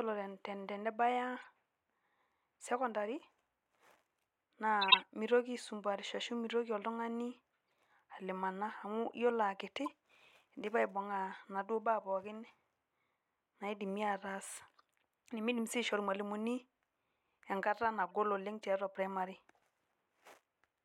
iyiolo tenebaya secondary naa mitoki aisumbuarisho ashu mitoki oltung'ani alimana amu iyiolo a kiti idipa aibung'a naduo baa pookin naidimi ataas, nemidim sii aishoo irmalimuni enkata nagol oleng' tiatua primari.